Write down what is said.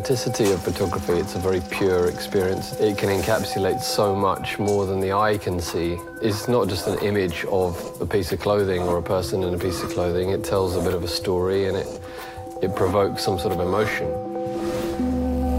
authenticity of photography. It's a very pure experience. It can encapsulate so much more than the eye can see. It's not just an image of a piece of clothing or a person in a piece of clothing. It tells a bit of a story and it, it provokes some sort of emotion.